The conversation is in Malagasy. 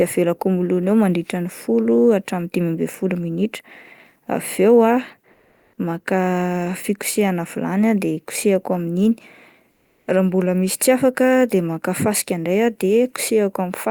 avelako milona eo mandridra ny folo hatramin'ny dimy ambin'ny folo minitra, avy eo ah maka fikosehana vilany aho dia kosehiko amin'iny, raha mbola misy tsy afaka ah de maka fasika ndray aho de kosehiko amin'ny